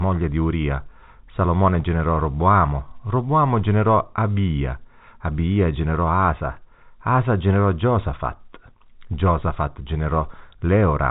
moglie di Uria. Salomone generò Roboamo, Roboamo generò Abia, Abia generò Asa, Asa generò Giosafat, Giosafat generò Leoram,